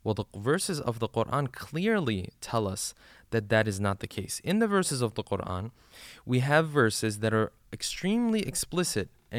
Well, the verses of the Quran clearly tell us that that is not the case. In the verses of the Quran, we have verses that are extremely explicit